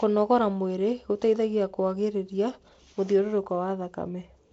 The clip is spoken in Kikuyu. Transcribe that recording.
kũnogora mwĩrĩ gũteithagia kũagĩrĩrĩa mũthiũrũrũko wa thakame